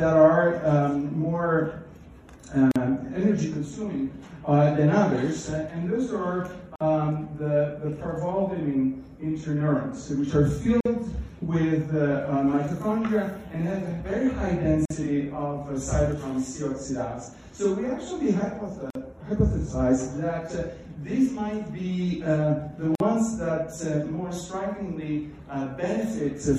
are um, more um, energy consuming uh, than others. Uh, and those are um, the, the parvalbumin interneurons, which are filled with uh, uh, mitochondria and have a very high density of uh, cytochrome C oxidase. So we actually hypothesized that uh, these might be the ones that more strikingly benefit